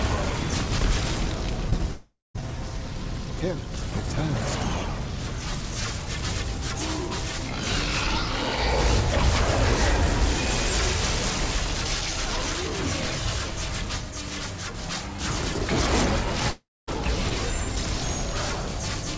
the task.